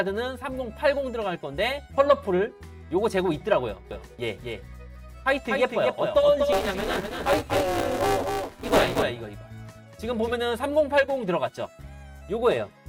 3080 들어갈 건데 펄러풀을 요거 재고 있더라고요 예 화이트 예뻐요. 어떤 식이냐면은 화이트로 이거야 이거 이거. 지금 보면은 3080 들어갔죠. 요거예요.